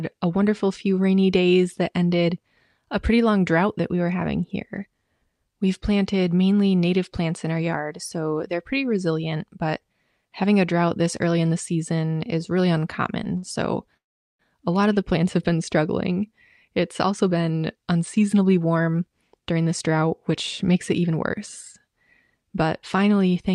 a wonderful few rainy days that ended a pretty long drought that we were having here. We've planted mainly native plants in our yard, so they're pretty resilient, but having a drought this early in the season is really uncommon, so a lot of the plants have been struggling. It's also been unseasonably warm, during this drought, which makes it even worse. But finally,